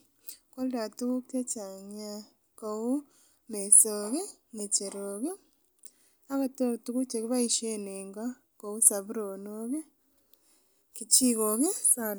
koaldo tuguk chechang neaa kouu mesok ih, ng'echerok ih, akot oh tuguk chekiboisien en ko kouu saburonok ih , kichikok ih,